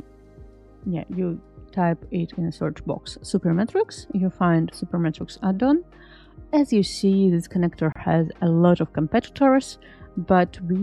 yeah, you type it in a search box. Supermetrics. You find Supermetrics add-on. As you see, this connector has a lot of competitors, but we